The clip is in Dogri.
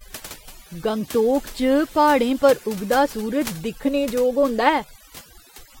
गंगटोक च प्हाड़ें पर उगदा सूरज दिक्खने जोग होंदा ऐ।